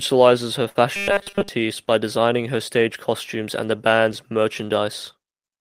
utilises her fashion expertise by designing her stage costumes and the band's merchandise.